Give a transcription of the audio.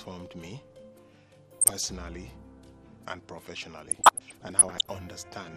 transformed me personally and professionally, and how I understand